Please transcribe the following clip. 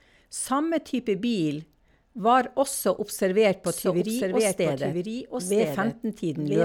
Samme type bil var også observert på tyveriåstedet ved 15-tiden